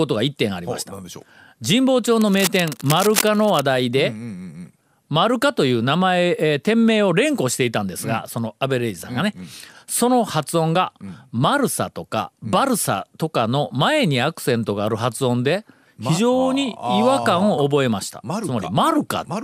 ことが1点ありました、うん、神保町の名店丸カの話題で、うんうんうん丸カという名前、えー、店名を連呼していたんですが、うん、そのアベレージさんがね、うんうん、その発音が、うん、マルサとか、バルサとかの前にアクセントがある発音で非常に違和感を覚えました、ま、つまりマルカっ